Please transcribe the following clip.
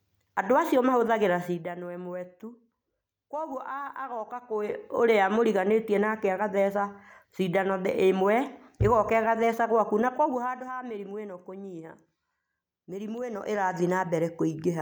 andũ acio mahũthagĩra cindano ĩmwe tu. kwoguo agooka kwĩ ũrĩa mũriganĩtie nake agatheca cindano ĩmwe, ĩgoka ĩgatheca gwaku. Na kwguo handu ha mĩrimũ ĩno kũnyiha, mĩrimũ ĩno ĩrathiĩ nambere kũingĩha.